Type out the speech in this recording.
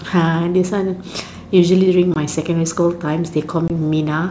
ha this one usually during my secondary school time they called me Mina